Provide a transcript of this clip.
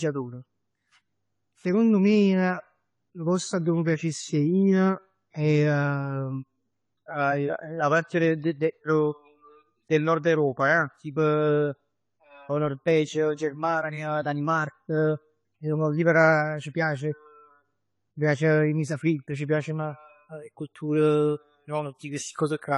viaggiator. Secondo me, nu post addò m' piacess 'e ji è è 'a 'a part 'e d- d- del del Nord Europa ja. Norvegia, Germania, Danimarca. Song nu tip ca c' piace c' piace 'e cos fridd, c' piacen 'e cultur e tutt sti cos cà.